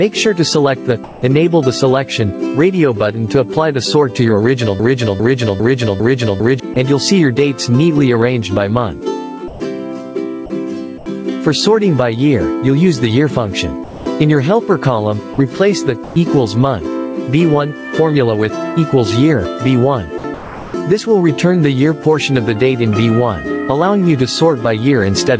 Make sure to select the Enable the Selection radio button to apply the sort to your original and you'll see your dates neatly arranged by month. For sorting by year, you'll use the year function. In your helper column, replace the equals month B1 formula with equals year B1. This will return the year portion of the date in B1, allowing you to sort by year instead